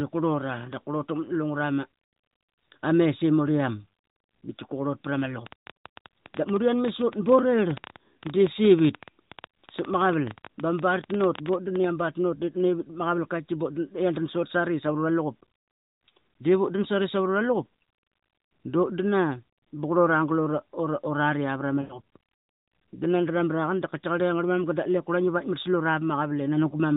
ip qurora dap qurora takmat na lungura me imur i yem i qatika qurot parama luqup dap murl i yanmes ot borer sevit sap maqaval dia dransot sati savaruraluqup de vutdan sari savaruraqap datdana baqurora galuraria navarama Dana ramaraqup dapkitqar angarmanga dap lep qura ngi paitmat slura vamaqaval nani guman